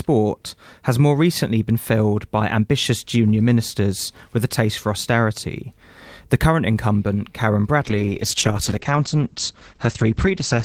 Sport has more recently been filled by ambitious junior ministers with a taste for austerity, the current incumbent, Karen Bradley, is a chartered accountant. Her three predecessors,